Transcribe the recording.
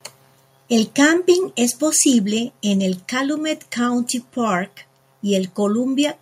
El camping es posible en el Calumet County Park y el Columbia